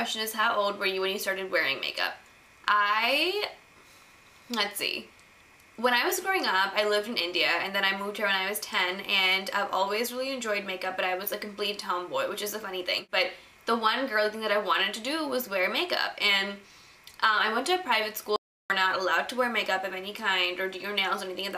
question is how old were you when you started wearing makeup? I, let's see. When I was growing up, I lived in India and then I moved here when I was 10 and I've always really enjoyed makeup but I was a complete tomboy, which is a funny thing. But the one girly thing that I wanted to do was wear makeup and um, I went to a private school not allowed to wear makeup of any kind or do your nails or anything of